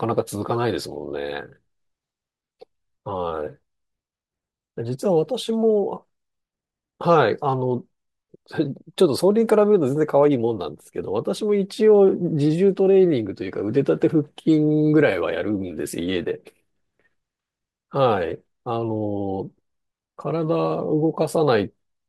かなか続かないですもんね。はい。実は私も、はい、あの、ちょっとそれに比べると全然可愛いもんなんですけど、私も一応自重トレーニングというか腕立て腹筋ぐらいはやるんです家で。はい。あの、体動かさない